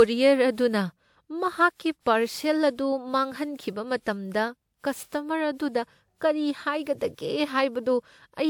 courier ꯑꯗꯨꯅ ꯃꯍꯥꯛꯀꯤ parcel ꯑꯗꯨ ꯃꯥꯡꯍꯟꯈꯤꯕ ꯃꯇꯝꯗ ꯀꯁꯇꯃꯔ ꯑꯗꯨꯗ ꯀꯔꯤ ꯍꯥꯏꯒꯗꯒꯦ ꯍꯥꯏꯕꯗꯨ ꯑꯩ